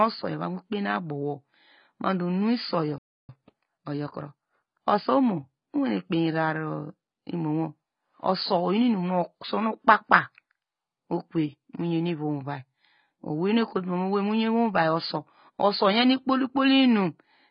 usoyor ovamu kpene ubuno, madu unu usoyor oyorkro, uso omo owene kpei irara imowo, uso oyi inunu sunokpakpa mu ivom vai, uso oyan ikpol, ikpol inum